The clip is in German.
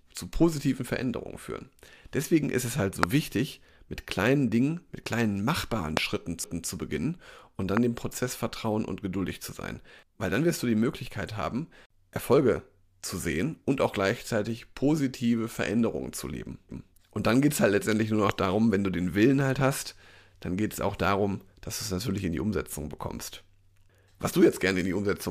zu positiven Veränderungen führen. Deswegen ist es halt so wichtig, mit kleinen Dingen, mit kleinen machbaren Schritten zu beginnen und dann dem Prozess vertrauen und geduldig zu sein. Weil dann wirst du die Möglichkeit haben, Erfolge zu sehen und auch gleichzeitig positive Veränderungen zu leben. Und dann geht es halt letztendlich nur noch darum, wenn du den Willen halt hast, dann geht es auch darum, dass du es natürlich in die Umsetzung bekommst. Was du jetzt gerne in die Umsetzung